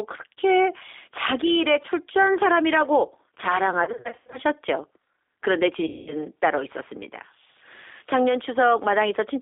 그렇게 자기 일에 철저한 사람이라고 자랑하듯 말씀하셨죠. 그런데 진실은 따로 있었습니다. 작년 추석 마당에서